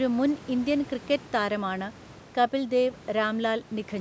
മുൻ Indian cricket താരമാണ് കപിൽ ദേവ് രാംലാൽ നിഖഞ്ച്.